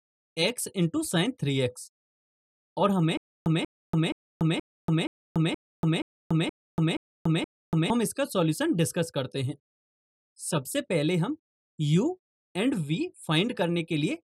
x into sine three x और हमें हम इसका सॉल्यूशन डिस्कस करते हैं सबसे पहले हम u एंड v फाइंड करने के लिए